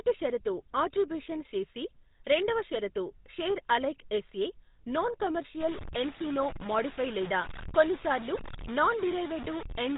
షరతు attribution C C, రెండవ షరతు share alike S A non commercial N C no modify లేదా కొన్నిసార్లు నాన్ డిరైవేటివ్ ఎన్